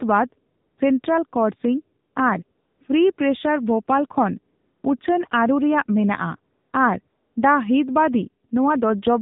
central ᱠᱚᱨᱥᱤᱝ ᱟᱨ free press Bhopal ᱠᱷᱚᱱ ᱩᱪᱷᱟᱹ ᱟᱹᱨᱩ ᱨᱩᱭᱟᱹᱲ ᱢᱮᱱᱟᱜᱼᱟ ᱟᱨ ᱫᱟ ᱦᱤᱛᱵᱟᱫᱤ ᱱᱚᱣᱟ ᱫᱚ ᱡᱚᱵᱵᱚᱞ